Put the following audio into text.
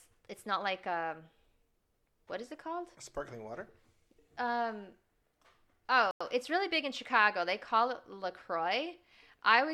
it's not like um what is it called? Sparkling water. Um, oh, it's really big in Chicago. They call it Lacroix. I always